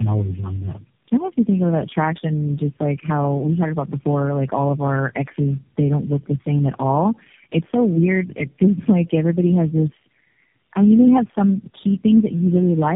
always line up. That makes me think that attraction, just like how we talked about before, like all of our exes, they don't look the same at all. It's so weird. It feels like everybody has this. I mean, you may have some key things that you really